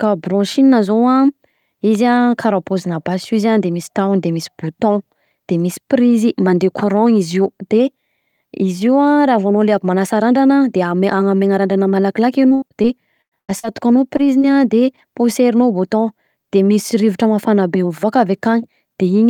broshing zao an izy an karaha pôzina basy fa izy misy tahony de misy bouton, de misy prizy, mandeha courant izy io, de izy io an raha vao anao le avy manasa randrana de hanamaina randrana malakilaky anao de asatokanao priziny an, de poserinao bouton de misy rivotra mafana be mivoaka avy akany iny